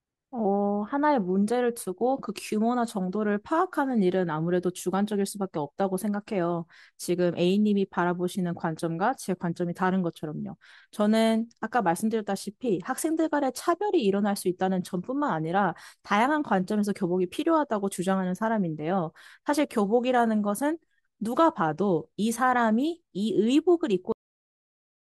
어, 하나의 문제를 두고 그 규모나 정도를 파악하는 일은 아무래도 주관적일 수밖에 없다고 생각해요. 지금 A님이 바라보시는 관점과 제 관점이 다른 것처럼요. 저는 아까 말씀드렸다시피 학생들 간의 차별이 일어날 수 있다는 점뿐만 아니라 다양한 관점에서 교복이 필요하다고 주장하는 사람인데요. 사실 교복이라는 것은 누가 봐도 이 사람이 이 의복을 입고